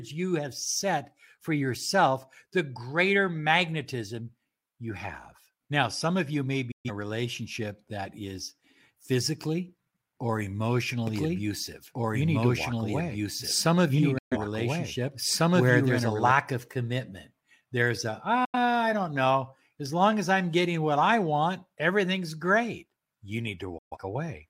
you have set for yourself, the greater magnetism you have. Now, some of you may be a relationship that is physically or emotionally abusive. You need to walk away. Some of you are relationship where there's a lack of commitment. There's a ah, I don't know. As long as I'm getting what I want, everything's great. You need to walk away.